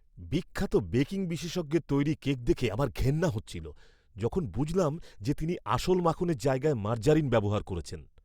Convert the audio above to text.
বিখ্যাত বেকিং বিশেষজ্ঞের তৈরি কেক দেখে আমার ঘেন্না হচ্ছিল যখন বুঝলাম যে, তিনি আসল মাখনের জায়গায় মার্জারিন ব্যবহার করেছেন।